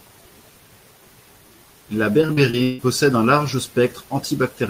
La berbérine possède un large spectre antibactérien.